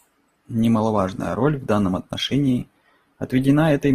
Немаловажная роль в данном отношении отведена этой